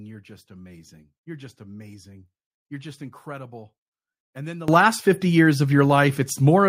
you're just amazing. You're just amazing. You're just incredible. And then the last 50 years of your life, it's more